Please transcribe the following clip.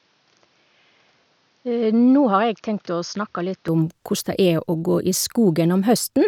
Nå har jeg tenkt å snakke litt om koss det er å gå i skogen om høsten.